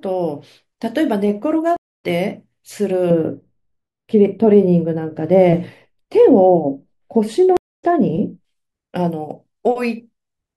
と、例えば寝っ転がてするキレトレーニングなんかで、手を腰の下に、あの、置い